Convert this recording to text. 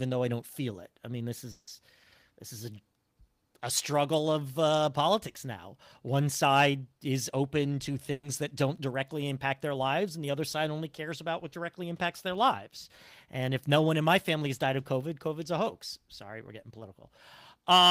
though I don't feel it. I mean, this is this is a a struggle of uh, politics now. One side is open to things that don't directly impact their lives, and the other side only cares about what directly impacts their lives. And if no one in my family has died of COVID, COVID's a hoax. Sorry, we're getting political. Uh,